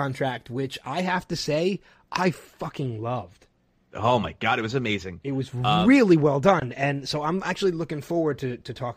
contract, which I have to say I fucking loved. Oh my god, it was amazing. It was um, really well done. And so I'm actually looking forward to, to